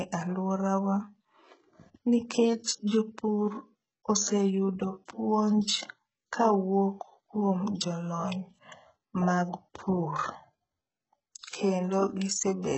aluorawa nikech jopur oseyudo puonj kawuok kuom jolony mag pur kendo gisebedo